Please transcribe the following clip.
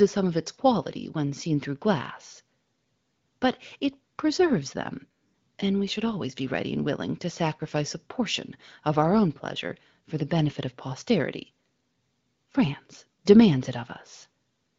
some of its quality when seen through glass. But it preserves them, and we should always be ready and willing to sacrifice a portion of our own pleasure for the benefit of posterity. France demands it of us.